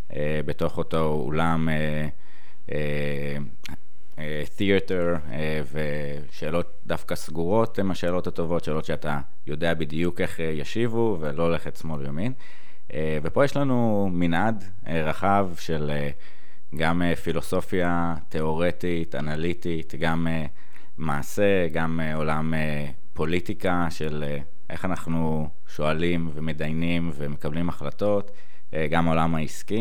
אה, בתוך אותו אולם תיאטר, ושאלות דווקא סגורות הן השאלות הטובות, שאלות שאתה יודע בדיוק איך ישיבו ולא הולכת שמאל וימין. ופה יש לנו מנעד רחב של... גם אה, פילוסופיה תיאורטית, אנליטית, גם אה, מעשה, גם אה, עולם פוליטיקה של איך אנחנו שואלים ומתדיינים ומקבלים החלטות, גם העולם העסקי.